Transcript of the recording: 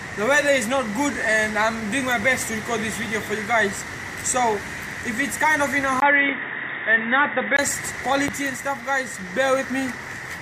the weather is not good and I'm doing my best to record this video for you guys so if it's kind of in a hurry and not the best quality and stuff guys bear with me